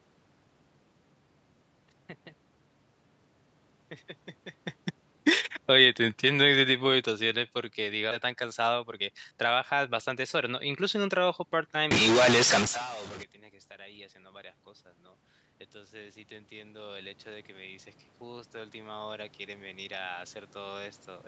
Oye, te entiendo en ese tipo de situaciones porque, digamos, está tan cansado porque trabajas bastantes horas, ¿no? Incluso en un trabajo part-time igual es cansado porque tienes que estar ahí haciendo varias cosas, ¿no? Entonces sí te entiendo el hecho de que me dices que justo a última hora quieren venir a hacer todo esto,